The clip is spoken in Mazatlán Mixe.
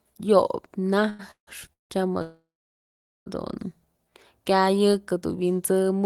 yob naxpë tyam jedun kyayëk wi'insëmuk